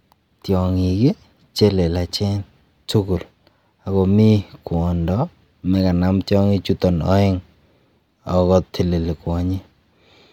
tiongik chelelachen tugul akomi kwondo nekanam tiangik chuton aengakoteleli kwanyin